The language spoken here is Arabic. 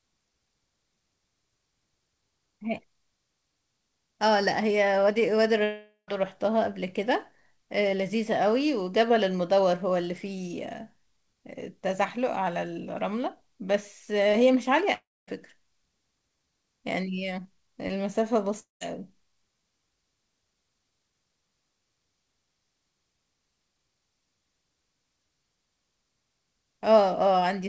هي- اه لا هي وادي وادي الريان رحتها قبل كده آه، لذيذة قوي وجبل المدور هو اللي فيه آه، تزحلق على الرملة بس آه، هي مش عالية فكرة يعني آه، المسافة بسيطة قوي اه اه عندي